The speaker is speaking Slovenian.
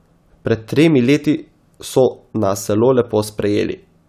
Pred tremi leti so nas zelo lepo sprejeli.